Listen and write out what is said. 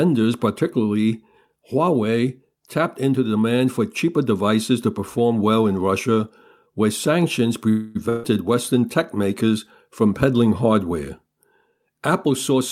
vendors, particularly Huawei, tapped into the demand for cheaper devices to perform well in Russia, where sanctions prevented Western tech makers from peddling hardware. Apple saw